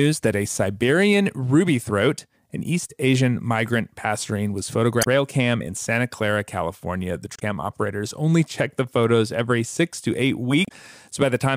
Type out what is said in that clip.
news that a Siberian ruby throat, an East Asian migrant passerine, was photographed trail cam in Santa Clara, California. The trail cam operators only check the photos every six to eight weeks. So by the time